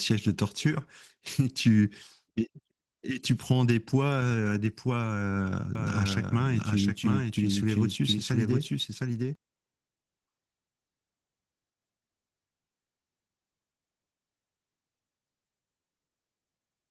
siège de torture. Et tu, Et tu prends des poids, euh, des poids euh, à chaque main et tu, tu, tu les soulèves au-dessus, c'est ça l'idée?